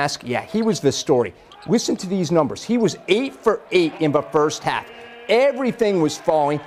Yeah, he was the story. Listen to these numbers. He was eight for eight in the first half. Everything was falling.